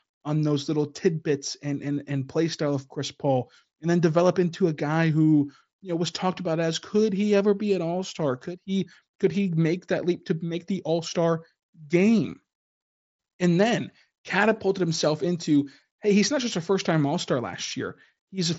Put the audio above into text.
on those little tidbits and and and play style of Chris Paul and then develop into a guy who you know was talked about as could he ever be an all-star? Could he could he make that leap to make the all-star game? And then catapulted himself into hey, he's not just a first time All Star last year, he's a